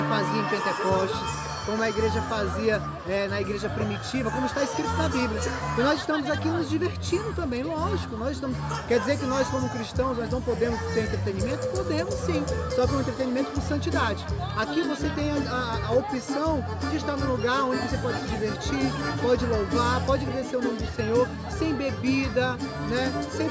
fazia em Pentecostes, como a igreja fazia é, na igreja primitiva, como está escrito na Bíblia. E nós estamos aqui nos divertindo também, lógico. Nós estamos, quer dizer que nós, como cristãos, nós não podemos ter entretenimento? Podemos sim só para um entretenimento com santidade. Aqui você tem a, a, a, opção de estar num lugar onde você pode se divertir, pode louvar, pode agradecer o nome do Senhor, sem bebida, né? sem